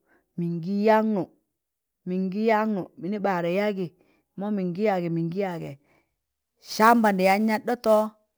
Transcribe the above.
mịn gị yagnụl, mịnị ɓaadẹ yagị mọ sambandị yaan yat ɗọtọ,